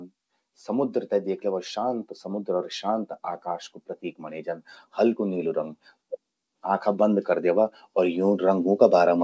व्हंद। समुद्र ते द्येख ल्यवा, शांत समुद्र अर शांत आकाश कु प्रतीक मण्ये जंद। हल्कु नीलू रंग आंखा बंद कर द्यावा अर यूं रंगू का बारा मां